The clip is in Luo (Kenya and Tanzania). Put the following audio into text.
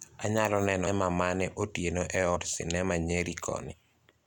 anyalo neno sinema mane otieno e od sinema nyeri koni